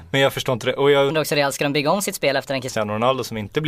Men jag förstår inte det. Och jag undrar också Real, ska de bygga om sitt spel efter en Cristiano Ronaldo som inte